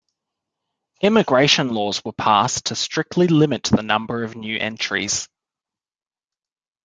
Immigration laws were passed to strictly limit the number of new entries.